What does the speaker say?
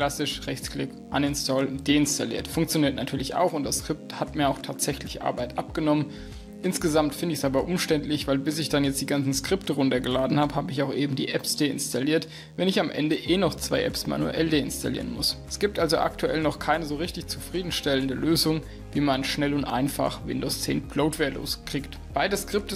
klassisch Rechtsklick Uninstall und deinstalliert. Funktioniert natürlich auch und das Skript hat mir auch tatsächlich Arbeit abgenommen. Insgesamt finde ich es aber umständlich, weil bis ich dann jetzt die ganzen Skripte runtergeladen habe, habe ich auch eben die Apps deinstalliert, wenn ich am Ende eh noch zwei Apps manuell deinstallieren muss. Es gibt also aktuell noch keine so richtig zufriedenstellende Lösung, wie man schnell und einfach Windows 10 Bloatware loskriegt. Beide Skripte